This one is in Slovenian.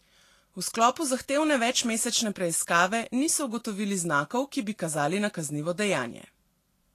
V sklopu zahtevne večmesečne preiskave niso ugotovili znakov, ki bi kazali na kaznivo dejanje.